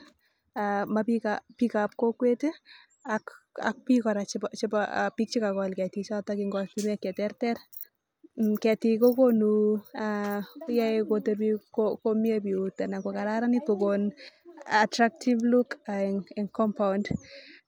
bik ab kokwet ak bik kora chekagol ketik choton cheterter getik kokonu komie biyut anan ko kararanit kokon attractive look en compound